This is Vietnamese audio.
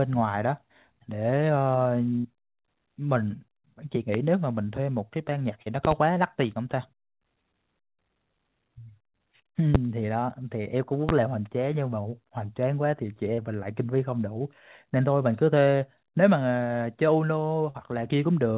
bên ngoài đó để ờ, mình chị nghĩ nếu mà mình thuê một cái ban nhạc thì nó có quá đắt tiền không ta? Ừ, thì đó thì em cũng muốn làm hoành tráng nhưng mà hoành tráng quá thì chị em mình lại kinh phí không đủ nên thôi mình cứ thuê nếu mà ờ, chơi Uno hoặc là kia cũng được